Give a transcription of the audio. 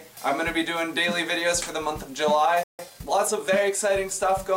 I'm going to be doing daily videos for the month of July. Lots of very exciting stuff